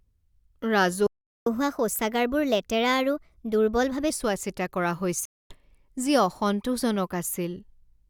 ৰাজহুৱা শৌচাগাৰবোৰ লেতেৰা আৰু দুৰ্বলভাৱে চোৱাচিতা কৰা হৈছিল, যি অসন্তোষজনক আছিল।